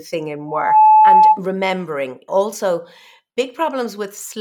thing in work and remembering. Also, big problems with